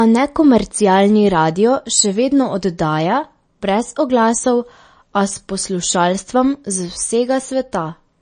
nekomercialni radio še vedno oddaja, brez oglasov, a s poslušalstvom z vsega sveta.